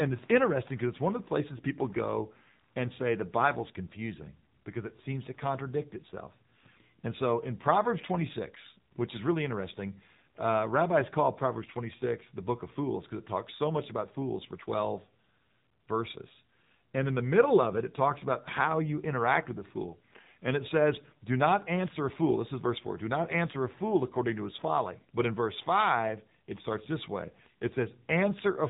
And it's interesting because it's one of the places people go and say the Bible's confusing because it seems to contradict itself. And so in Proverbs 26, which is really interesting, uh, rabbis call Proverbs 26 the book of fools because it talks so much about fools for 12 verses. And in the middle of it, it talks about how you interact with a fool. And it says, Do not answer a fool. This is verse 4. Do not answer a fool according to his folly. But in verse 5, it starts this way it says, Answer a